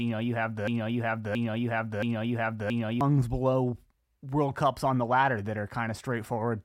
You know, you have the rungs below World Cups on the ladder that are kind of straightforward